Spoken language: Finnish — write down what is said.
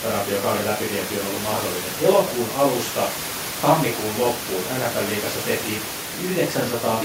NFL-operaatiokauden läpivienti on ollut mahdollinen. Elokuun alusta tammikuun loppuun NFL-liigassa tehtiin 954